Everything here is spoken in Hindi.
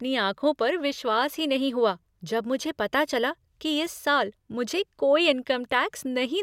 अपनी आँखों पर विश्वास ही नहीं हुआ जब मुझे पता चला कि इस साल मुझे कोई इनकम टैक्स नहीं